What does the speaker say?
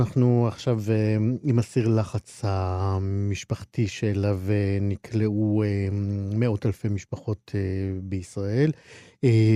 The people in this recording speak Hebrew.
אנחנו עכשיו אה, עם הסיר לחץ המשפחתי שאליו אה, נקלעו אה, מאות אלפי משפחות אה, בישראל. אה,